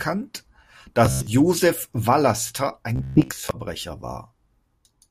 unbekannt, dass Josef Vallaster ein Kriegsverbrecher war.